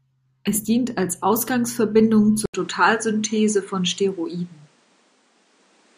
Es dient als Ausgangsverbindung zur Totalsynthese von Steroiden.